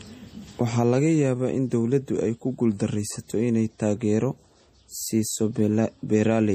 Waxaa laga yaabaa in dowladdu ay ku guuldareysato inay taageero siiso beeralayda.